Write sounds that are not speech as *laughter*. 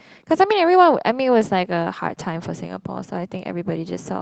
*breath* cause I mean everyone I mean it was like a hard time for Singapore so I think everybody just sort